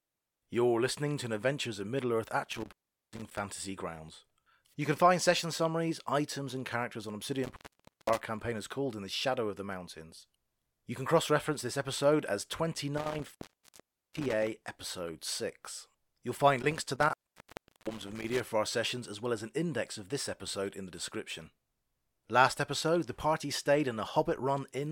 You're listening to an Adventures of Middle Earth actual Fantasy Grounds. You can find session summaries, items, and characters on Obsidian campaign is called In the Shadow of the Mountains. You can cross reference this episode as 2946TA Episode 6. You'll find for our sessions, as well as an index of this episode in the description. Last episode, the party stayed in a Hobbit Run Inn